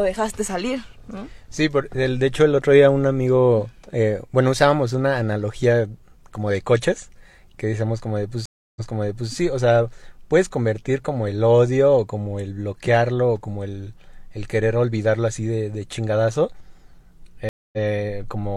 dejaste salir. Sí, por, el, de hecho el otro día un amigo, eh, bueno, usábamos una analogía como de coches, que decíamos como de, pues sí, o sea, puedes convertir como el odio o como el bloquearlo o como el, el querer olvidarlo así de, de chingadazo, eh, como